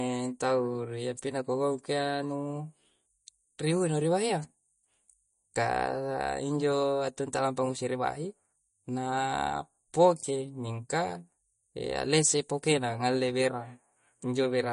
tau riampi'na kokongkuiyya nu ri huno ri bahia. Kaa injo hattunta lampa ngusiri bahi, naa pokei mingkaaa, ealesse'i pokena, ngalle berang. Injo berangna